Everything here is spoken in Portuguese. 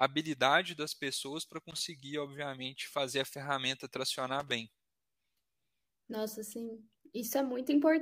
habilidade das pessoas para conseguir, obviamente, fazer a ferramenta tracionar bem. Nossa, sim. Isso é muito